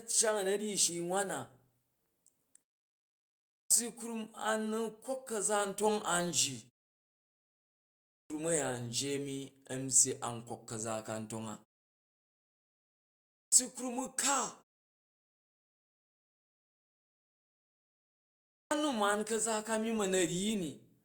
cyang a na ryyi shii wan na, byyi krum a nu kok ka̱za ntong an ji krum a̱ya yi ami an kok ka̱za ka ntong a, byyi krum u ka nu ma ka̱za ka myimm a na ryyi ni.